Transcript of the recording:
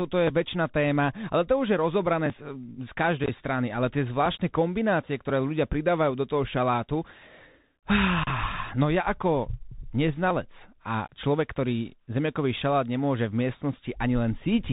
to je väčšina téma, ale to už je rozobrané z, z každej strany. Ale tie zvláštne kombinácie, ktoré ľudia pridávajú do toho šalátu, no ja ako neznalec a človek, ktorý zemekový šalát nemôže v miestnosti ani len cítiť,